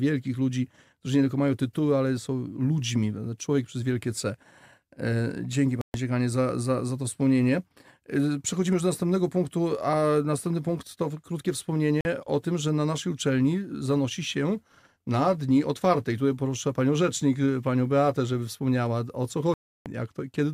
Wielkich ludzi, którzy nie tylko mają tytuły, ale są ludźmi. Prawda? Człowiek przez wielkie C. E, dzięki panie dziekanie za, za, za to wspomnienie. E, przechodzimy już do następnego punktu, a następny punkt to krótkie wspomnienie o tym, że na naszej uczelni zanosi się na dni otwarte. I tutaj proszę panią rzecznik, y, panią Beatę, żeby wspomniała o co chodzi, jak to, kiedy